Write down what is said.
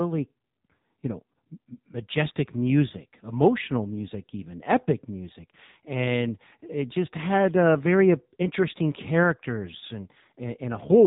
really, you know, majestic music, emotional music, even epic music, and it just had uh, very interesting characters and, and, and a whole